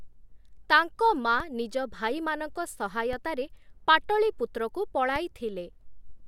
ତାଙ୍କ ମାଆ ନିଜ ଭାଇମାନଙ୍କ ସହାୟତାରେ ପାଟଳୀପୁତ୍ରକୁ ପଳାଇ ଥିଲେ ।